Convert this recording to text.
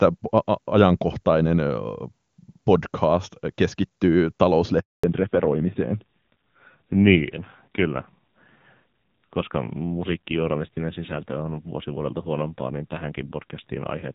että ajankohtainen podcast keskittyy talouslehtien referoimiseen. Niin, kyllä. Koska musiikkijournalistinen sisältö on vuosivuodelta huonompaa, niin tähänkin podcastiin aiheet